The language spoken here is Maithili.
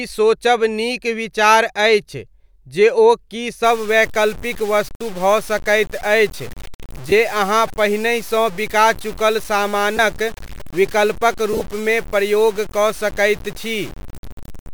सोचब नीक विचार अछि जे ओ की सब वैकल्पिक वस्तु भऽ सकैत अछि जे अहाँ पहिनहिसँ बिका चुकल सामानक विकल्पक रूपमे प्रयोग कऽ सकैत छी।